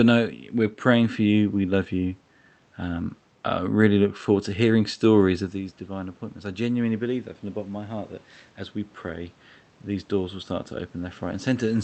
no, we're praying for you. We love you. Um, uh, really look forward to hearing stories of these divine appointments. I genuinely believe that from the bottom of my heart that as we pray, these doors will start to open left, right, and centre. And